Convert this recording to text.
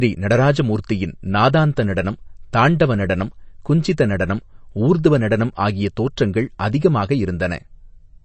ஸ்ரீநடராஜ மூர்த்தியின் நாதாந்த நடனம் தாண்டவ நடனம் குஞ்சித நடனம் ஊர்த்வ நடனம் ஆகிய தோற்றங்கள் அதிகமாக இருந்தன.